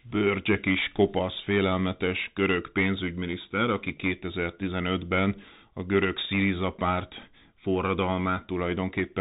is, kopasz, félelmetes görög pénzügyminiszter, aki 2015-ben a görög Siriza párt forradalmát tulajdonképpen